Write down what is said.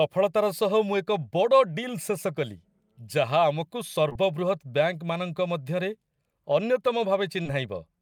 ସଫଳତାର ସହ ମୁଁ ଏକ ବଡ଼ ଡିଲ୍ ଶେଷ କଲି, ଯାହା ଆମକୁ ସର୍ବବୃହତ୍ ବ୍ୟାଙ୍କମାନଙ୍କ ମଧ୍ୟରେ ଅନ୍ୟତମ ଭାବେ ଚିହ୍ନାଇବ,